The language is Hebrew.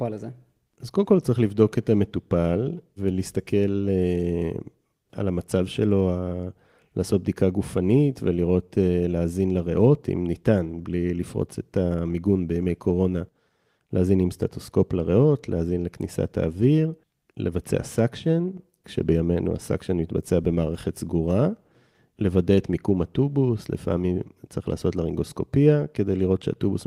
הזה? אז קודם כל צריך לבדוק את המטופל ולהסתכל אה, על המצב שלו, ה... לעשות בדיקה גופנית ולראות, אה, להאזין לריאות, אם ניתן, בלי לפרוץ את המיגון בימי קורונה. להזין עם סטטוסקופ לריאות, להזין לכניסת האוויר, לבצע סאקשן, כשבימינו הסאקשן מתבצע במערכת סגורה, לוודא את מיקום הטובוס, לפעמים צריך לעשות לרינגוסקופיה כדי לראות שהטובוס